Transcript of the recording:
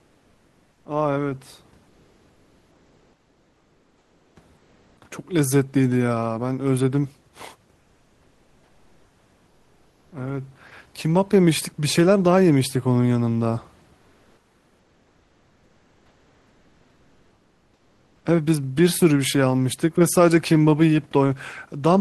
Aa evet. Çok lezzetliydi ya. Ben özledim. Evet. Kimbap yemiştik. Bir şeyler daha yemiştik onun yanında. Evet biz bir sürü bir şey almıştık ve sadece kimbabı yiyip doy...